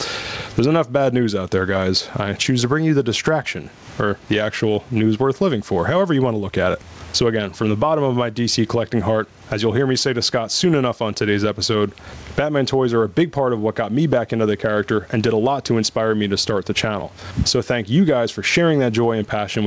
There's enough bad news out there, guys. I choose to bring you the distraction, or the actual news worth living for, however you want to look at it. So, again, from the bottom of my DC collecting heart, as you'll hear me say to Scott soon enough on today's episode, Batman toys are a big part of what got me back into the character and did a lot to inspire me to start the channel. So, thank you guys for sharing that joy and passion